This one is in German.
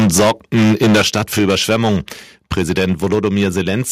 sorgten in der Stadt für Überschwemmungen. Präsident Volodymyr Zelensky